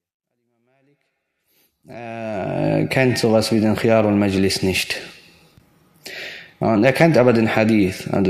Al-Imam Malik äh, kennt sowas wie den Khiyarul Majlis nicht. Und er kennt aber den Hadith. Also